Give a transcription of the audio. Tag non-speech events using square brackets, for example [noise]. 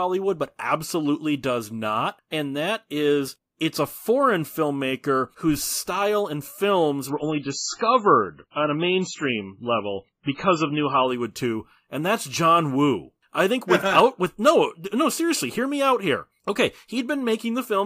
Hollywood, but absolutely does not. And that is it's a foreign filmmaker whose style and films were only discovered on a mainstream level because of New Hollywood 2, and that's John Woo. I think without [laughs] with no no seriously, hear me out here. Okay, he'd been making the films